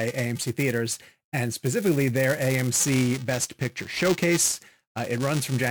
AMC Theaters and specifically their AMC Best Picture Showcase. Uh, it runs from